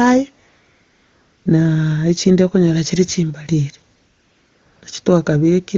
na echinde okonyora chire chimbariri. Nachi twakabekire,